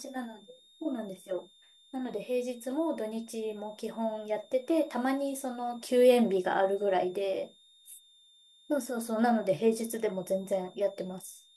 じなので、そうなんですよ。なので平日も土日も基本やってて、たまにその休演日があるぐらいで、そうそうそう、なので平日でも全然やってます。